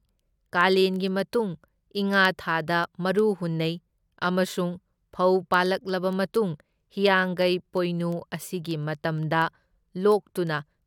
ꯀꯥꯂꯦꯟꯒꯤ ꯃꯇꯨꯡ ꯏꯉꯥ ꯊꯥꯗ ꯃꯔꯨ ꯍꯨꯟꯅꯩ ꯑꯃꯁꯨꯡ ꯐꯧ ꯄꯥꯜꯂꯛꯂꯕ ꯃꯇꯨꯡ ꯍꯤꯌꯥꯡꯒꯩ ꯄꯣꯏꯅꯨ ꯑꯁꯤꯒꯤ ꯃꯇꯝꯗ ꯂꯣꯛꯇꯨꯅ